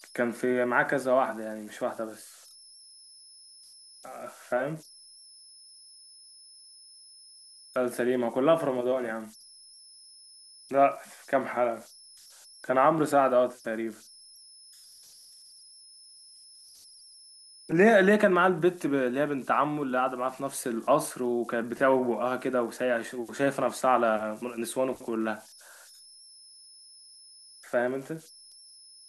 كان في معاه كذا واحده يعني مش واحده بس آه، فاهم مسلسل ايه ما كلها في رمضان يا عم لا كام حلقه كان عمرو سعد اه تقريبا ليه ليه كان معاه البت ب- اللي هي بنت عمه اللي قاعده معاه في نفس القصر وكانت بتعوج بقها كده وسايع- وشايفه نفسها على نسوانه كلها فاهم انت